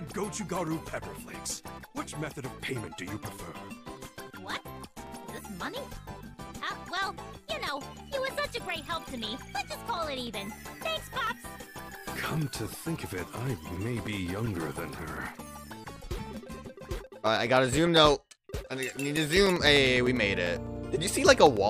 gochugaru pepper flakes. Which method of payment do you prefer? money? Ah, uh, well, you know, you were such a great help to me. Let's just call it even. Thanks, Pops! Come to think of it, I may be younger than her. I got a zoom note. I need to zoom. Hey, we made it. Did you see like a wall,